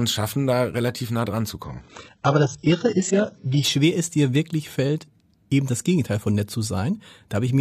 schaffen, da relativ nah dran zu kommen. Aber das Irre ist ja, wie schwer es dir wirklich fällt, eben das Gegenteil von nett zu sein. Da habe ich mir